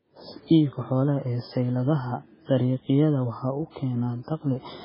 Iibka xoolaha ee sayladaha dariiqyada waxa uu keenaa dakhli